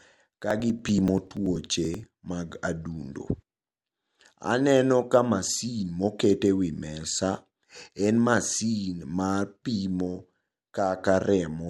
ka gipimo tuoche mag adundo aneno ka machine mokete wi mesa en machine mar pimo kaka remo